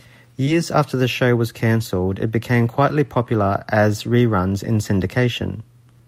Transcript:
Years after the show was cancelled, it became quietly popular as reruns in syndication.